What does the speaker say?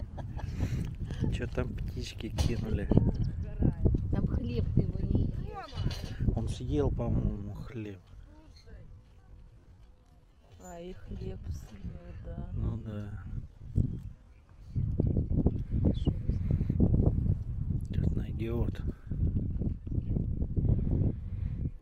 Что там птички кинули? Там хлеб ты его не ешь. Он съел, по-моему, хлеб. А, и хлеб съел, да. Ну да. Сейчас найдет.